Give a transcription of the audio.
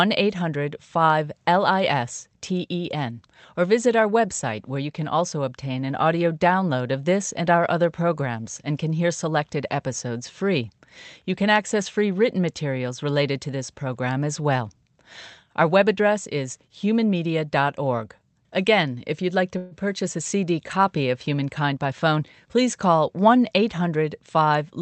800 5 L I S T E N. Or visit our website where you can also obtain an audio download of this and our other programs and can hear selected episodes free. You can access free written materials related to this program as well. Our web address is humanmedia.org. Again, if you'd like to purchase a CD copy of Humankind by phone, please call 1 800 5